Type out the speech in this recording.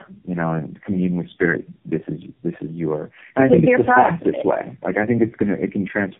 you know and commune with spirit this is this is your and this i think it's the process. fastest way like i think it's gonna it can transform